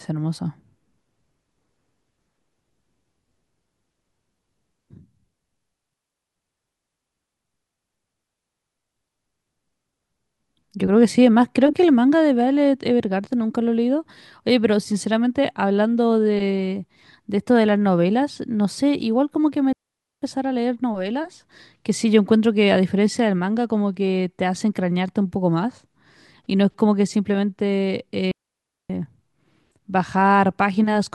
hermoso. Yo creo que sí, además creo que el manga de Violet Evergarden nunca lo he leído. Oye, pero sinceramente, hablando de, de esto de las novelas, no sé, igual como que me empezar a leer novelas, que sí, yo encuentro que a diferencia del manga, como que te hace crañarte un poco más. Y no es como que simplemente eh, bajar páginas